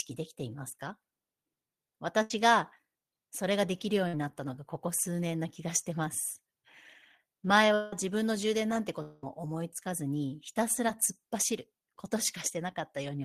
識できていますか私がそれができるようになったのがここ数年な気がしてます。前自分の充電なんてこも思いつかずにひたすら突っ走ることしかしてなかったように